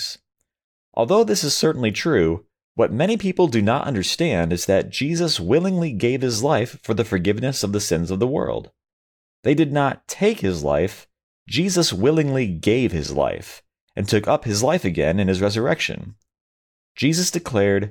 Although this is certainly true, what many people do not understand is that Jesus willingly gave his life for the forgiveness of the sins of the world. They did not take his life, Jesus willingly gave his life and took up his life again in his resurrection. Jesus declared,